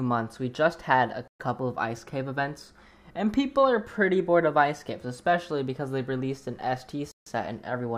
months, we just had a couple of ice cave events, and people are pretty bored of ice caves, especially because they released an ST set and everyone